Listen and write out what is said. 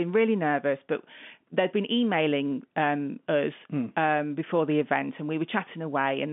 been really nervous, but they'd been emailing um, us mm. um, before the event and we were chatting away and